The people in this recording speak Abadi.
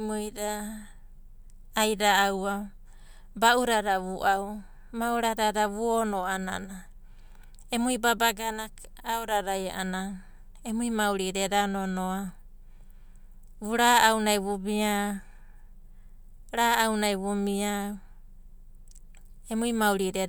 aida, aua ba'udada vu'au, maoradada vuono a'ana emui babagada aodadai a'ana emui maurida eda nonoa. Ra'au nai vumia, ra'aunai vumia, emui maurida